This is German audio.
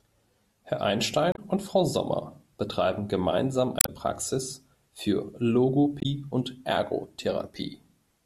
Herr Einstein und Frau Sommer betreiben gemeinsam Praxis für Logopädie und Ergotherapie.